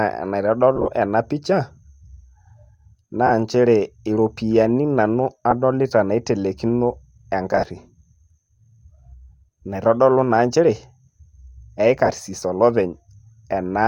enaitodolu ena picha, na njere iropiyiani nanu adolita naitelekino egarri. Naitodolu naa njere, ekarsis olopeny enaarri